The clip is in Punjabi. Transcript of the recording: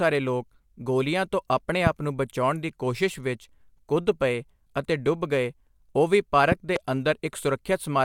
ਸਾਰੇ ਲੋਕ ਗੋਲੀਆਂ ਤੋਂ ਆਪਣੇ ਆਪ ਨੂੰ ਬਚਾਉਣ ਦੀ ਕੋਸ਼ਿਸ਼ ਵਿੱਚ ਕੁੱਦ ਪਏ ਅਤੇ ਡੁੱਬ ਗਏ, ਉਹ ਵੀ ਪਾਰਕ ਦੇ ਅੰਦਰ ਇੱਕ ਸੁਰੱਖਿਅਤ ਸਮਾਰਕ